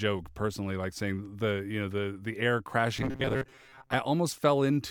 joke personally, like saying the you know the the air crashing together, I almost fell into